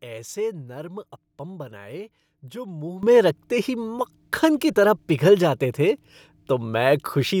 ऐसे नर्म अप्पम बनाए जो मुँह में रखते ही मक्खन की तरह पिघल जाते थे तो मैं खुशी